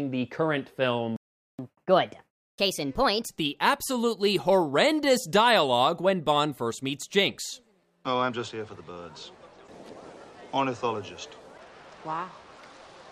the current film good. Case in point, the absolutely horrendous dialogue when Bond first meets Jinx. Oh, I'm just here for the birds. Ornithologist. Wow.